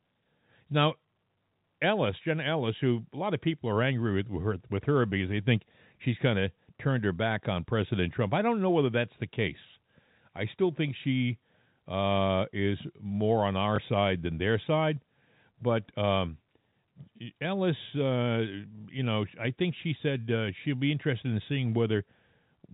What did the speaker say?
Now, Ellis, Jenna Ellis, who a lot of people are angry with her, with her because they think she's kind of turned her back on President Trump. I don't know whether that's the case. I still think she uh, is more on our side than their side. But um, Ellis, uh, you know, I think she said uh, she'd be interested in seeing whether